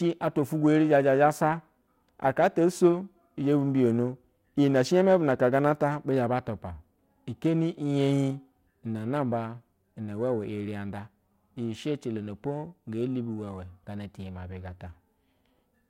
utungo iri zheje zhasa, aha ata oso izhimbiyono iti ne she thene bu na aka ta emba tupa kenn iye yi ne namba na iweme erinda, iyi she edilapo ga lubi wewe gana teye mabiga ta.